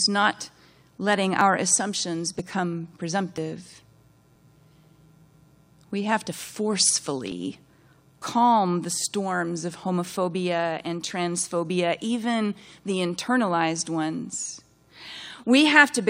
not letting our assumptions become presumptive. We have to forcefully calm the storms of homophobia and transphobia, even the internalized ones. We have to